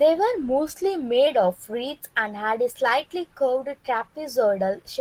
They were mostly made of reeds and had a slightly curved trapezoidal